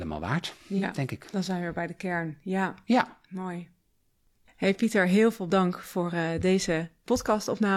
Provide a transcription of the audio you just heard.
helemaal waard, ja, denk ik. Dan zijn we bij de kern. Ja, ja. mooi. Hey Pieter, heel veel dank voor eh, deze podcastopname.